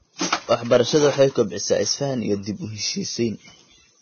Waxbarashada waxay kobcisaa is-fahan iyo dib-u-heshiisiin.